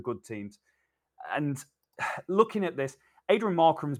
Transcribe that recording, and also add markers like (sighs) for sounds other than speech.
good teams. And (sighs) looking at this, Adrian Markram's